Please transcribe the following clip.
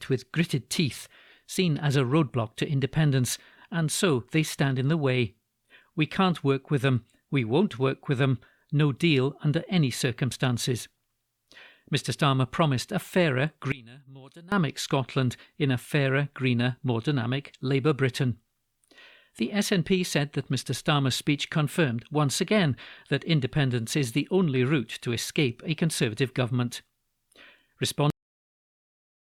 with gritted teeth, seen as a roadblock to independence and so they stand in the way. We can't work with them, we won't work with them, no deal under any circumstances. Mr. Starmer promised a fairer, greener, more dynamic Scotland in a fairer, greener, more dynamic Labour Britain. The SNP said that Mr. Starmer's speech confirmed once again that independence is the only route to escape a Conservative government. Responding